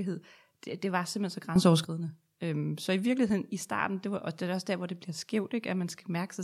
det, det var simpelthen så grænseoverskridende. Øhm, så i virkeligheden i starten, det var, og det er også der, hvor det bliver skævt, ikke? at man skal mærke sig